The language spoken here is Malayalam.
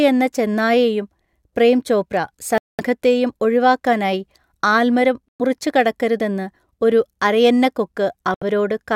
ചെന്നായെയും (പ്രേം ചോപ്ര) സംഘത്തെയും ഒഴിവാക്കാനായി ആൽമരം മുറിച്ചുകടക്കരുതെന്ന് ഒരു അരയന്നക്കൊക്ക് അവരോട്